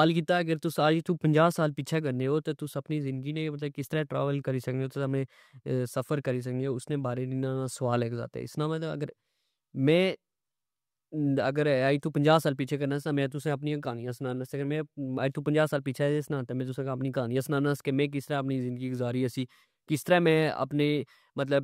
کیتا کہ ,اگر تسا اج تو پنجا سال پچھہ گنے او تہ تس اپنی ذندگی نے کسطرع ٹریول کری سکنے .او تساں میں سفر کری سکنے او اسنے بارے نی نا سوال اک سا تہ اسنا مطلب میں اگر پنجا سال گنا سا نا میں تسا کی اپنی کہنانیا سناناس کہ میں کسرع آپنی ذندگی گزاری ہوسی. کسرہ میں آپنے